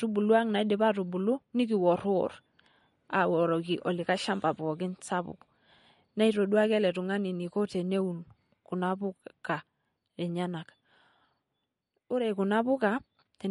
kaitubulu ang naidipa atubulu nikiworiwor aoriki likae shampa pookin sapuk ,naitoduaki ele tungani eneiko teneun Kuna puka enyenak. ore Kuna puka